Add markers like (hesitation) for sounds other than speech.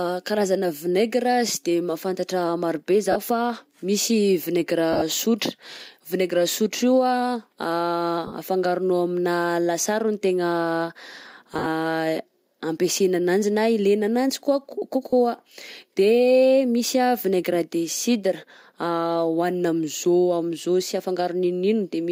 Karazana vinaigra sy de mahafantatra maro be izaho fa misy vinaigra sotra, vinaigra sotra io anh (hesitation) afangaronao aminà lasary no tegna ampiasana ananjy na ilaina ananjy koak- kokoa, de misy anh vinaigre de cidre (hesitation) hohanina am'zao am'zao sy afangaro n'inona n'inona de